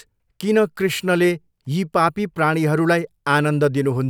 किन कृष्णले यी पापी प्राणीहरूलाई आनन्द दिनुहुन्छ?